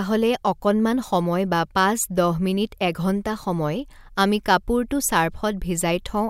হ'লে অকণমান সময় বা পাঁচ দহ মিনিট এঘণ্টা সময় আমি কাপোৰটো চাৰ্ফত ভিজাই থওঁ